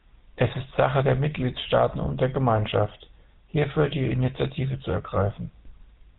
Es ist Sache der Mitgliedstaaten und der Gemeinschaft, hierfür die Initiative zu ergreifen.